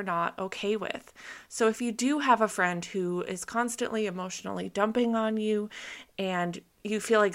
not okay with. So if you do have a friend who is constantly emotionally dumping on you and you feel like